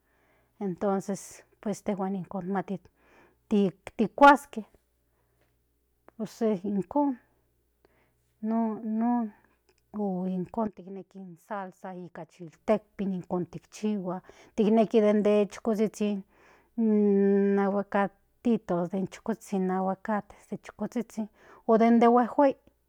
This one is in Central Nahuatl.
entonces intejuan ijkon mati tikuaske pues san nijkon non ijkon kin neki in salsa nika chiltekpin tikneki den de chukozhizhin in aguakatoitos den chukozhizhin o den de huejuei